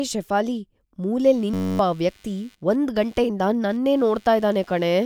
ಶೆಫಾಲಿ, ಮೂಲೆಲ್ ನಿಂತಿರೋ ಆ ವ್ಯಕ್ತಿ ಒಂದ್ ಗಂಟೆಯಿಂದ ನನ್ನೇ ನೋಡ್ತಾ ಇದಾನೆ ಕಣೇ.